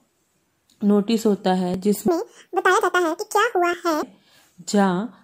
notice होता है जिसमें बताया जाता है कि क्या हुआ है या